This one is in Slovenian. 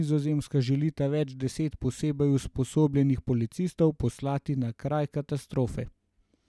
Nizozemska želita več deset posebej usposobljenih policistov poslati na kraj katastrofe.